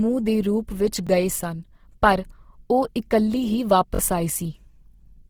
ਸਮੂਹ ਦੇ ਰੂਪ ਵਿੱਚ ਗਏ ਸਨ ਪਰ ਉਹ ਇਕੱਲੀ ਹੀ ਵਾਪਸ ਆਈ ਸੀ।